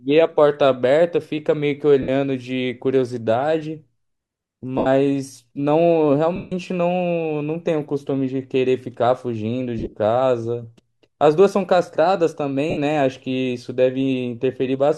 ver a porta aberta, fica meio que olhando de curiosidade, mas não, realmente não, não tenho o costume de querer ficar fugindo de casa. As duas são castradas também, né? Acho que isso deve interferir